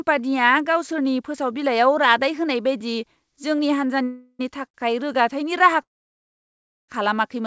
कम्पानिया गावसोरनि फोसाव बिलाइआव रादाइ होनाय बायदि जोंनि हान्जानि थाखाय रोगाथायनि राहा खालामाखैमोन,